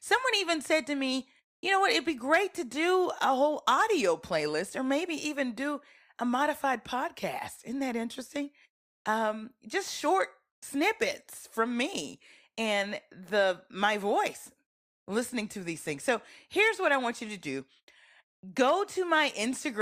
Someone even said to me, you know what? It'd be great to do a whole audio playlist or maybe even do a modified podcast. Isn't that interesting? Um, just short snippets from me and the my voice listening to these things. So here's what I want you to do. Go to my Instagram